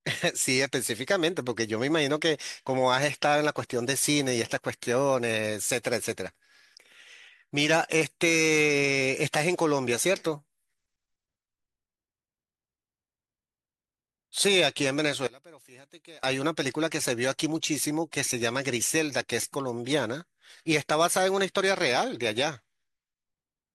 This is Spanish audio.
Sí, específicamente, porque yo me imagino que como has estado en la cuestión de cine y estas cuestiones, etcétera, etcétera. Mira, este, estás en Colombia, ¿cierto? Sí, aquí en Venezuela, pero fíjate que hay una película que se vio aquí muchísimo que se llama Griselda, que es colombiana y está basada en una historia real de allá.